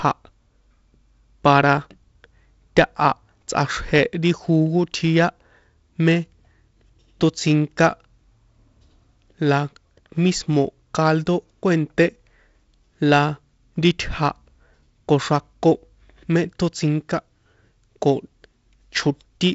para taha tsꞌáxrje ri jugo tjia mé tótsinká la mísmo̱ caldo kuènté la ri itja ko xrakon mé tóstinká ko chotín